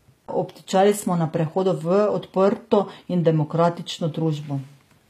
Obtičali smo na prehodu v odprto in demokratično družbo.